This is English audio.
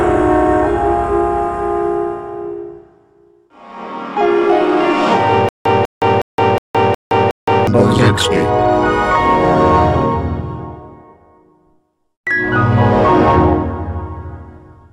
Windows XP.